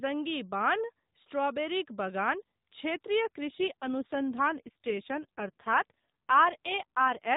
तजंगी बान्ह, स्ट्रॉबेरीक बगान, क्षेत्रीय कृषि अनुसन्धान स्टेशन अर्थात आरएआरएस,